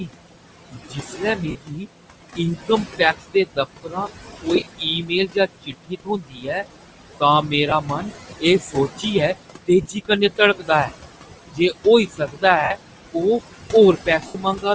जिसलै मिगी income tax दे दफ्तरा कोई ईमेल जां चिट्ठी थ्होंदी ऐ, तां मेरा मन एह् सोचियै तेजी कन्नै धड़कदा ऐ जे होई सकदा ऐ ओह् होर पैसे मंगा